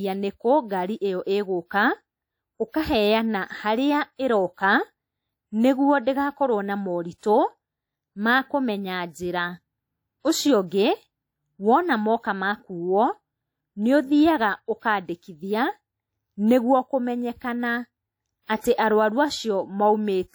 nĩkũ ngari ĩyo igũka, ũkaheyana harĩa ĩroka, nĩguo ndĩgakorwo na moritũ, makũmenya njĩra, ũcio ũngĩ, wona moka makuwo, nĩ ũthiaga ũkandĩkithia, nĩguo kũmenyekana atĩ arwaru acio maimĩte